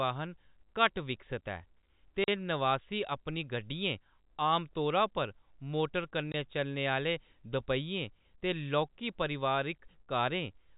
परिवहन घट्ट विकसत ऐ, ते नवासी अपनी गड्डियें, आमतौरा पर मोटर कन्नै चलने आह्‌ले दोपेहियें ते लौह्‌‌‌की पारिवारिक कारें,